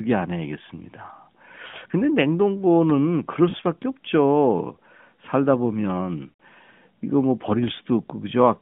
안 해야겠습니다. 근데 냉동고는 그럴 수밖에 없죠. 살다 보면 이거 뭐 버릴 수도 없고 그죠?